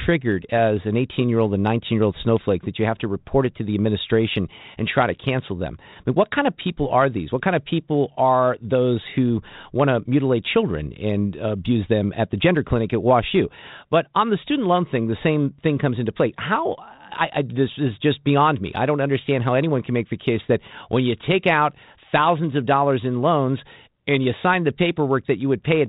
triggered as as an 18 year old and 19 year old snowflake that you have to report it to the administration and try to cancel them. I mean, what kind of people are these? What kind of people are those who want to mutilate children and abuse them at the gender clinic at Wash U? But on the student loan thing, the same thing comes into play. How I, I, this is just beyond me. I don't understand how anyone can make the case that when you take out thousands of dollars in loans and you sign the paperwork that you would pay it